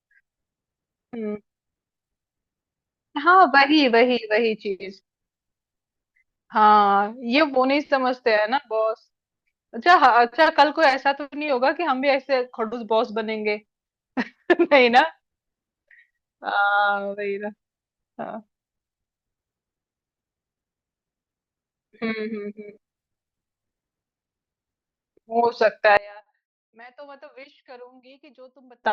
हम्म हाँ वही वही वही चीज हाँ ये वो नहीं समझते है ना बॉस अच्छा हाँ, अच्छा कल को ऐसा तो नहीं होगा कि हम भी ऐसे खड़ूस बॉस बनेंगे नहीं ना हाँ वही ना हाँ हम्म हम्म हम्म हो सकता है यार मैं तो मतलब विश करूंगी कि जो तुम बता